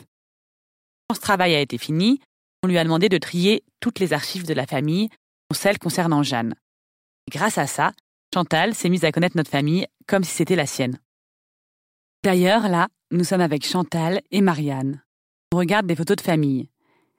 Quand ce travail a été fini, lui a demandé de trier toutes les archives de la famille, dont celles concernant Jeanne. grâce à ça, Chantal s'est mise à connaître notre famille comme si c'était la sienne. D'ailleurs, là, nous sommes avec Chantal et Marianne. regarde des photos de famille.